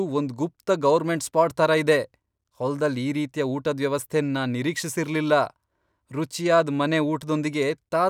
ಒಂದ್ ಗುಪ್ತ government spot ತರ ಇದೆ !ಹೊಲ್ದಲ್ ಈ ರೀತಿಯ ಊಟದ್ ವ್ಯವಸ್ಥೆನ್ ನಾನ್ ನಿರೀಕ್ಷಿಸಿರ್ಲಿಲ್ಲ, ರುಚಿಯಾದ್ ಮನೆ ಊಟ್ದೊಂದಿಗೆ